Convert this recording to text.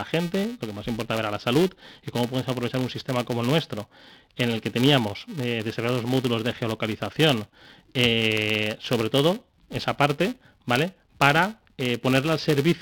la gente, lo que más importaba era la salud, y cómo podemos aprovechar un sistema como el nuestro, en el que teníamos eh, desarrollados módulos de geolocalización, eh, sobre todo esa parte, ¿vale? Para eh, ponerla al servicio